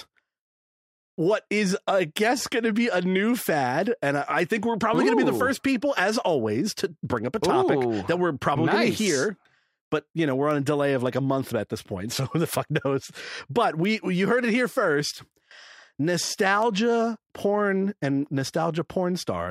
what is, I guess, going to be a new fad. And I think we're probably going to be the first people, as always, to bring up a topic Ooh, that we're probably nice. going to hear. But you know, we're on a delay of like a month at this point, so who the fuck knows? But we, you heard it here first. Nostalgia porn and nostalgia porn stars